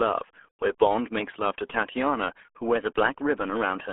Love, where Bond makes love to Tatiana, who wears a black ribbon around her